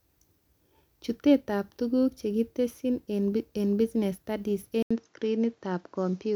Chutetab tuguk chekitesyi eng Business studies eng screenitab komputa